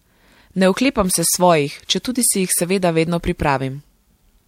Ne oklepam se svojih, četudi si jih seveda vedno pripravim.